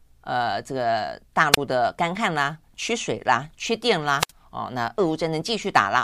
呃，这个大陆的干旱啦、缺水啦、缺电啦，哦，那俄乌战争继续打啦，